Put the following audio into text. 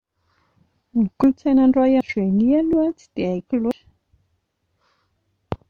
Ny kolotsaina any Royaume-Uni aloha tsy dia haiko loatra